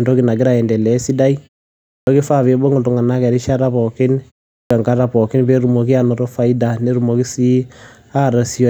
entokii nagiraa ayendelea sidai naaku keifaa peibung ltungaak rishataa pookin enkataa pookin pootumokii ainotoo faidaa netumokii sii ataasichore